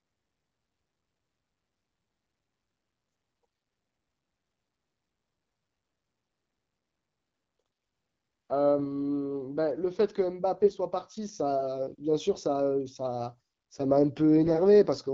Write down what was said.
Euh, ben, le fait que Mbappé soit parti, ça, bien sûr, ça, ça, ça m'a un peu énervé parce que